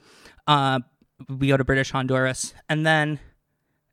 Uh, we go to British Honduras, and then